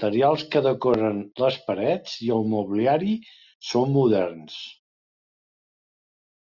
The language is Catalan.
materials que decoren les parets i el mobiliari són moderns.